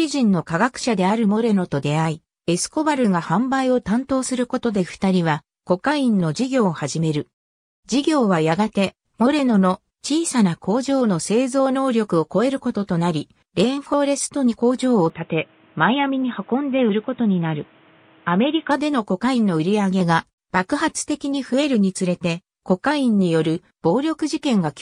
リ人の科学者であるモレノと出会い、エスコバルが販売を担当することで二人はコカインの事業を始める。事業はやがてモレノの小さな工場の製造能力を超えることとなり、レインフォレストに工場を建て、マイアミに運んで売ることになる。アメリカでのコカインの売り上げが爆発的に増えるにつれて、コカインによる暴力事件が